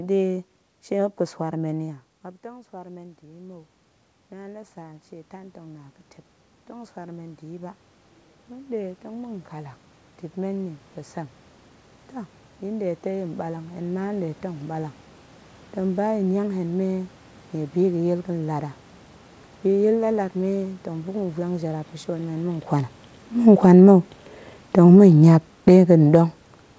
ma̱ɗie shie muop ga̱swar men yi a, muop tong swar men nda̱ ya̱ mou, naan la sa shietan tong naga̱tep, muop tong swar men nda̱ ya̱ toh ma̱nɗe tong ma̱n ƙallak ndip men nni mpue sem, toh ya̱ nɗe tong ya̱ mɓallang hen ma hen nɗe tong mɓallang, tong ba ya̱ niang hen mee nnie bi ga̱yil ga̱n ɗallang, bi ga̱yil lalat mee tong buk ma̱ vuang jaraap ga̱shion men ma̱n kwan a, ma̱nkwan mou tong ma̱niap ɗe ga̱nɗong,